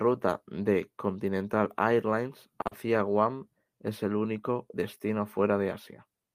ruta de Continental Airlines hacia Guam es el único destino fuera de Asia.